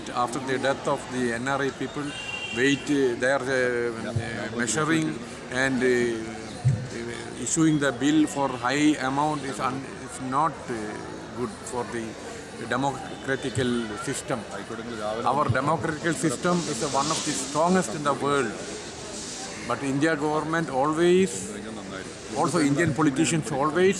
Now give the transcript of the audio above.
after the death of the NRI people, weight, they are measuring and issuing the bill for high amount is, is not good for the democratical system. Our democratical system is one of the strongest in the world. But India government always, also Indian politicians always